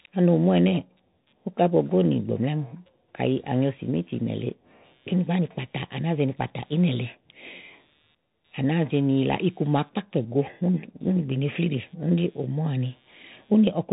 ani òmóò ɛnɛ́ɛ̀ ówo ká bo gu ówò nì gbɔ̀mlɛ̀ ámi kayi à nyo sìmítì ìnɛ̀ lèeè kínì bàáa nì kpàtà nàáa ze ni kpàtà ínɛ̀ lèe à nàáa ze ni yila íku màa kpákpɛ̀go kóŋ úni gbìnè ifli íɖì úni ɖí òmóò àni. úni ɔ̀kùɛ̀yɛ